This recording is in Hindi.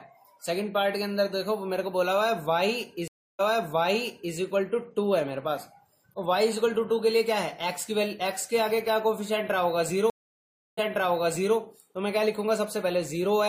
सेकंड पार्ट के अंदर देखो मेरे को बोला हुआ है Y is equal to two है मेरे पास Y is equal to two के लिए क्या है एक्स की वैल्यू एक्स के आगे क्या कोफिशियंट रहा होगा जीरो तो मैं क्या लिखूंगा सबसे पहले जीरो